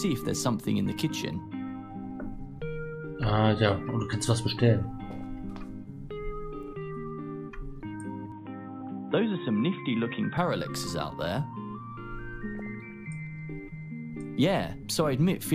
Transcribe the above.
see if there's something in the kitchen. Ah ja, und du kannst was bestellen. Those are some nifty looking parallaxes out there. Yeah, so I admit